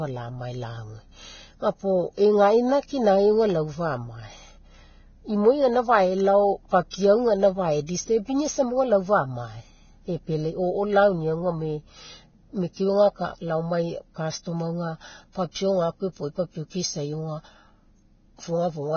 afala mae lague. Ga puo egaina kinagai lau famae, imoi gaina faelao, papiau gaina fae disturbinia sama lau famae. Epealai o'o launia gome mekeo ega laoma, custom auga auga papiau ga koa iopoi papiau gakoa keisaii auga fogafogai